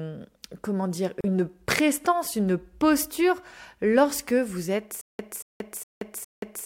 comment dire une prestance, une posture lorsque vous êtes